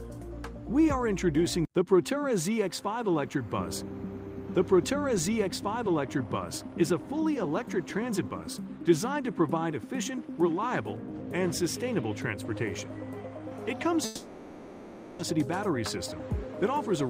We are introducing the Proterra ZX5 electric bus the Proterra ZX5 electric bus is a fully electric transit bus designed to provide efficient, reliable, and sustainable transportation. It comes battery system that offers a